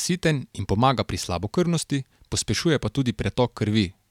nasiten in pomaga pri slabokrvnosti, pospešuje pa tudi pretok krvi.